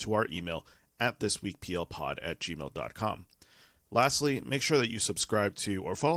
to our email at thisweekplpod at gmail.com. Lastly, make sure that you subscribe to or follow